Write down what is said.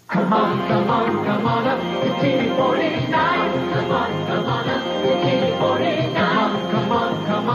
Come on, come on, come on up to TV 49. Come on, come on up to TV 49. Come on, come on, come